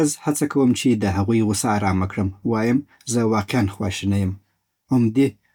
هڅه کوم چې د هغوی غصه آرامه کړم. وایم: «زه واقعاً خواشینی یم، عمدي